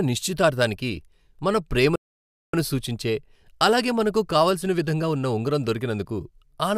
నిశ్చితార్థానికి మన ప్రేమను సూచించే అలాగే మనకు కావలసిన విధంగా ఉన్న ఉంగరం దొరికినందుకు